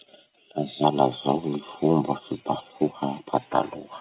Lazalazao ny fomba fipasoha pataloha.